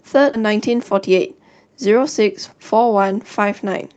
third ninety forty eight zero six four one five nine